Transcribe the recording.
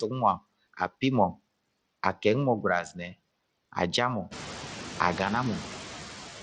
atuk mo, agana mọ gwud azɨnẹ aja mọ, agana mọ